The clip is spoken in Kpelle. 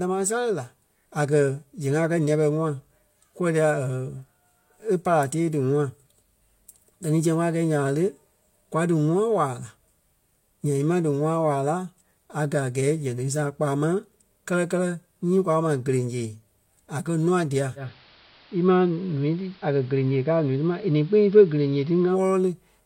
tamaa sale la a kɛ̀ zɛŋ a kɛ̀ nîa-pɛlɛɛ ŋua kukɛ dia e pala tɛɛ díŋua. Gɛ ni zɛŋ kwa gɛi nya ɓa le, kwa díŋua waa la. Nyaŋ ímaa díŋua waa la, a gaa a gɛɛ zɛŋ ti e sàa kpaa máŋ kɛlɛ-kɛlɛ nyii kwa kɛ́ ma gere-yee a kɛ̀ nûa dia. Ímaa ǹúui ti a kɛ̀ gere-yee káa ǹúu ti ma. E ni kpîŋ ífe gere-yee ti ŋa wɔlɔ ni